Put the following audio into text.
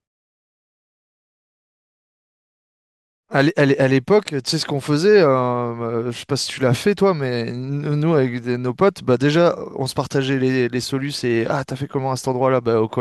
À l'é- à l'é- à l'époque, tu sais ce qu'on faisait, euh, euh, je sais pas si tu l'as fait toi, mais n- nous avec des- nos potes, bah déjà on se partageait les, les solus et ah t'as fait comment à cet endroit-là, bah au